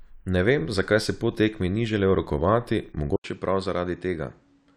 Ne vem, zakaj se po tekmi ni želel rokovati, mogoče prav zaradi tega.